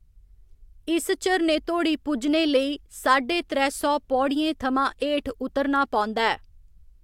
इस झरने धोड़ी पुज्जने लेई साड्डे त्रै सौ पौड़ियें थमां हेठ उतरना पौंदा ऐ।